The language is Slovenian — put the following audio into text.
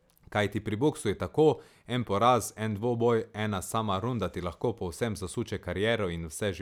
Kajti pri boksu je tako, en poraz, en dvoboj, ena sama runda ti lahko povsem zasuče kariero in vse